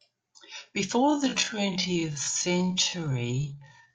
Before the twentieth century,